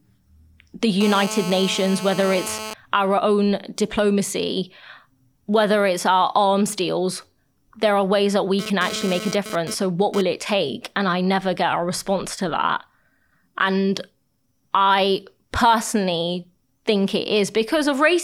the United Nations, whether it's our own diplomacy, whether it's our arms deals, there are ways that we can actually make a difference. So, what will it take? And I never get a response to that. And I personally think it is because of